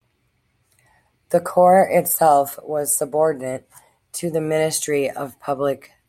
The corps itself was subordinate to the Ministry of Public